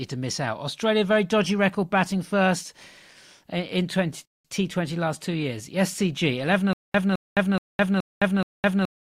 to miss out. Australia, very dodgy record batting first in 20, T20 last two years. SCG, 11 of